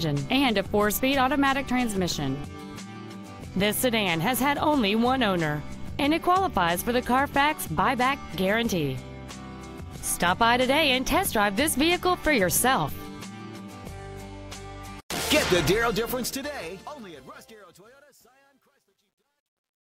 and a four-speed automatic transmission. This sedan has had only one owner, and it qualifies for the Carfax buyback guarantee. Stop by today and test drive this vehicle for yourself. Get the Darrow difference today only at Russ Darrow Toyota Scion Chrysler Jeep Dodge West